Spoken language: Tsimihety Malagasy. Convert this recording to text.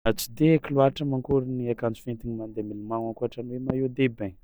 A tsy de haiko loàtra mankôry ny akanjo fientigny mandeha milomagno ankoatran'ny maillot de bain.